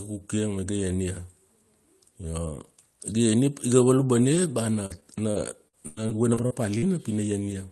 kukia ma iga iania. Io, iga ian ia, iga valubane bea na, na an vue nam ra palina, pi na ian ia.